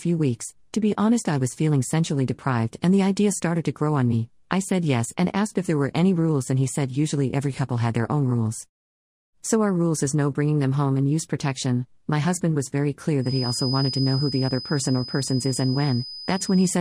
few weeks. To be honest, I was feeling sensually deprived, and the idea started to grow on me. I said yes and asked if there were any rules, and he said usually every couple had their own rules. So, our rules is no bringing them home and use protection. My husband was very clear that he also wanted to know who the other person or persons is and when. That's when he said